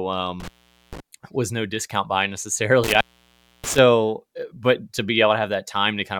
um was no discount buy necessarily So, eh, but to be able to have that time to kind